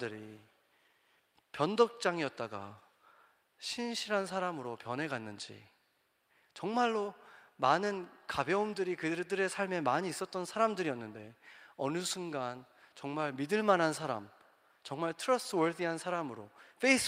사람들이 변덕장이었다가 신실한 사람으로 변해갔는지 정말로 많은 가벼움들이 그들의 삶에 많이 있었던 사람들이었는데 어느 순간 정말 믿을 만한 사람, 정말 트러스월디한 사람으로 페이스풀한